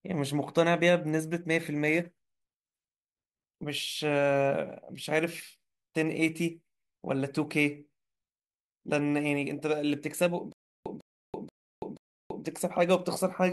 يعني مش مقتنع بيها بنسبة 100% مش آه، مش عارف 1080 ولا 2K لأن يعني أنت اللي بتكسبه بتكسب حاجة وبتخسر حاجة